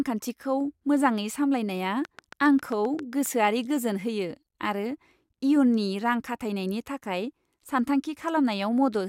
रांखान्थिखौ मोजाङै सामलायनाया आंखौ गोसोआरि गोजोन होयो आरो इयुननि रां खाथायनायनि थाखाय सान्थांखि खालामनायाव मदद